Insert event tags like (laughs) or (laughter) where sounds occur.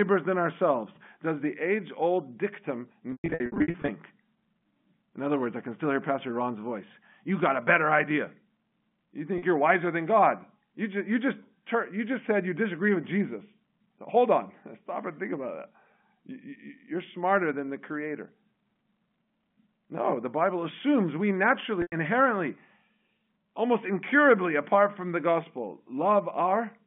neighbors than ourselves? Does the age old dictum need a rethink? In other words, I can still hear Pastor Ron's voice. You got a better idea. You think you're wiser than God. You, ju- you, just, tur- you just said you disagree with Jesus. Hold on. (laughs) Stop and think about that. You, are smarter than the Creator. No, the Bible assumes we naturally, inherently, almost incurably, apart from the gospel, love